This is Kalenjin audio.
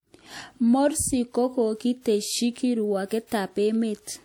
Morsi kogokistechi kirwoget tab meet.